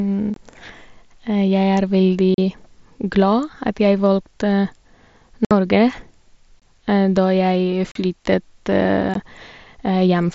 Jeg er veldig glad at jeg valgte Norge da jeg flyttet hjemmefra.